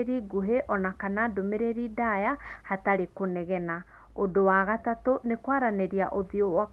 nguhĩ onakana ndũmĩrĩri ndaya hatarĩ kũnegena. Ũndũ wa gatatũ ni kwaranĩria ũthiũ